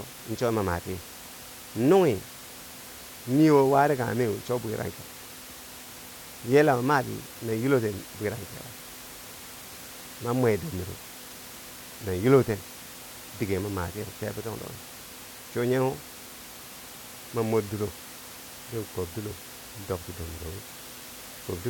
cho ma matiye, nungi niwo wari kanghe meu cho bwirangkeu, yee la ma mati na yiloten bwirangke we? ma mwe dor miro na yilo ten dige ma matiyeu kebo dong dongheu, cho nyeu ma mor dilo din kwoob dilo dokti dor miro wi kwoob